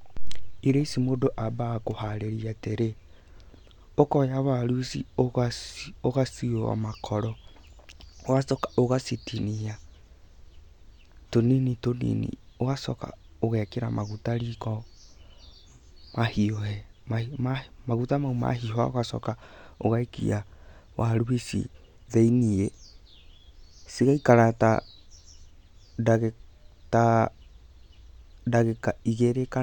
Irio ici mũndũ ambaga kũharĩria atĩrĩ, ũkoya waru ici ũkaciũa makoro, ũgacoka ũgacitinia tũnini tũnini ũgacoka ũgekĩra maguta riko mahiũhe. Maguta mau mahiũha ũgacoka ũgaikia waru ici thĩiniĩ, cigaikara ta ndagĩka igĩrĩ